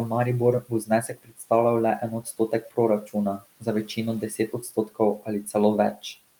Maribor bo znesek predstavljal le en odstotek proračuna, za večino deset odstotkov ali celo več.